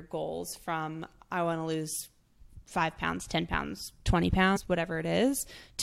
goals from i want to lose five pounds, 10 pounds, 20 pounds, whatever it is,